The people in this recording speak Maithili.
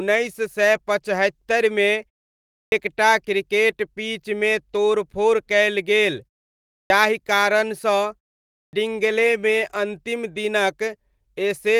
उन्नैस सय पचहत्तरिमे, एक टा क्रिकेट पिचमे तोड़फोड़ कयल गेल जाहि कारणसँ हेडिङ्ग्लेमे अन्तिम दिनक एशेज